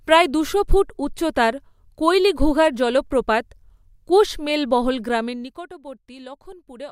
প্রায় দুশো ফুট উচ্চতার কৈলিঘুগার জলপ্রপাত, কুশমেলবহল গ্রামের নিকটবর্তী লখনপুরে